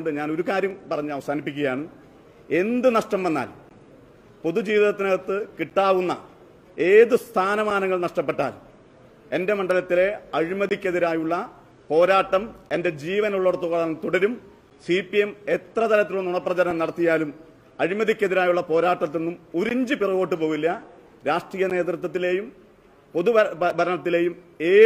ഞാൻ ഒരു കാര്യം പറഞ്ഞ് അവസാനിപ്പിക്കുകയാണ് എന്ത് നഷ്ടം വന്നാലും പൊതുജീവിതത്തിനകത്ത് കിട്ടാവുന്ന ഏത് സ്ഥാനമാനങ്ങൾ നഷ്ടപ്പെട്ടാൽ എന്റെ മണ്ഡലത്തിലെ അഴിമതിക്കെതിരായുള്ള പോരാട്ടം എന്റെ ജീവനുള്ളിടത്തോളം തുടരും സി പി എം എത്ര തരത്തിലുള്ള നുണപ്രചരണം നടത്തിയാലും അഴിമതിക്കെതിരായുള്ള പോരാട്ടത്തിൽ നിന്നും ഉരിഞ്ച് പിറകോട്ട് പോവില്ല രാഷ്ട്രീയ നേതൃത്വത്തിലെയും പൊതു ഭരണത്തിലെയും